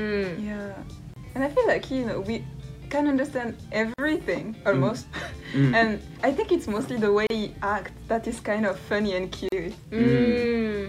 Mm. Yeah, and I feel like he, you know we can understand everything mm. almost. Mm. and I think it's mostly the way he acts that is kind of funny and cute. Mm. mm.